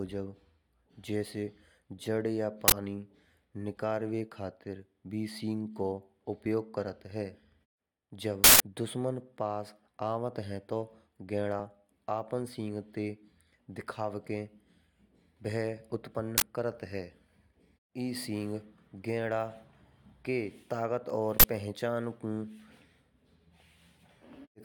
खोजउ। जैसे जड़ या पानी निकालवे के खातिर भी सींग को उपयोग करत है। जब दुश्मन पास आवत है तो गेंदा अपन सींग ते दिखाके भय उत्पन्न करत है। ए सींग गैंडा के ताकत और पहचान को